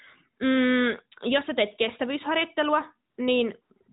mm, jos sä teet kestävyysharjoittelua, niin